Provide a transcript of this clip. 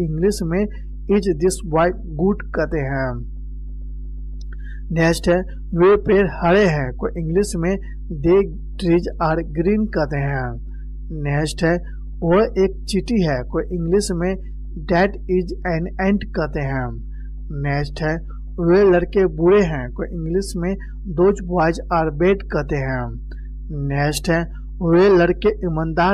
English में is this boy good कहते हैं नेक्स्ट है वे पेड़ हरे हैं को इंग्लिश में दे ट्रीज आर ग्रीन कहते हैं नेक्स्ट है वह एक चीटी है को इंग्लिश में डैट इज एन एंट कहते हैं नेक्स्ट है वे लड़के बुरे हैं को इंग्लिश में दोज बॉयज आर बेड कहते हैं नेक्स्ट है वे लड़के ईमानदार